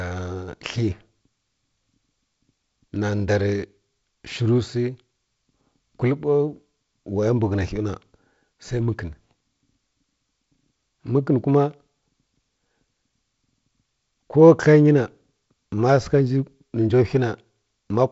kli na nda ri shǝri wsi kulǝ ɓa wayo mbǝ ghǝna hyiu na sai mǝkǝni mǝkǝnǝ kuma ko kǝgla nyi na ma sǝghǝ